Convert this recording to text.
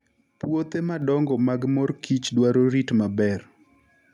Puothe madongo mag mor kich dwaro rit maber.